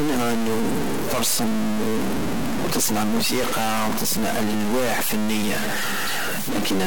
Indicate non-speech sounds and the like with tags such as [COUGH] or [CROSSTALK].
ان ترسم [HESITATION] وتصنع موسيقى وتصنع ألواح فنية لاكن